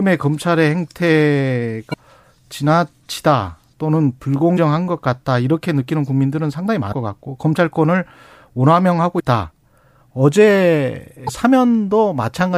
검찰의 행태가 지나치다 또는 불공정한 것 같다 이렇게 느끼는 국민들은 상당히 많을 것 같고 검찰권을 오남용하고 있다. 어제 사면도 마찬가지